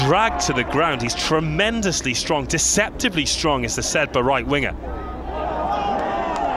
dragged to the ground. He's tremendously strong, deceptively strong is the Sedbergh right winger